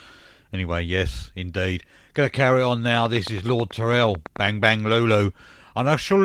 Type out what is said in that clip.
Anyway, yes, indeed. Gonna carry on now. This is Lord Terrell, Bang Bang Lulu. And I shall